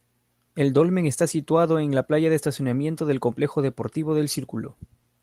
El dolmen está situado en la playa de estacionamiento del complejo deportivo del círculo.